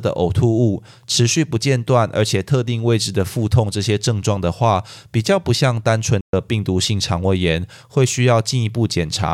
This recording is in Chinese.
的呕吐物）持续不间断，而且特定位置的腹痛这些症状的话，比较不像单纯的病毒性肠胃炎，会需要进一步检查